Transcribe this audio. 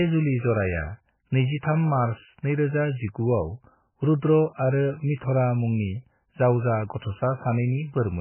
जुलि ज'राया 23 मार्च 2019 आव रुद्र आरो मिथरा मुंनि जावजा गथ'सा सानैनि बोर